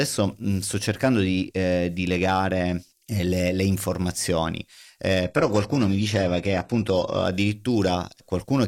adesso mh, mm, sto cercando di, eh, di legare eh, le, le, informazioni, eh, però qualcuno mi diceva che appunto addirittura qualcuno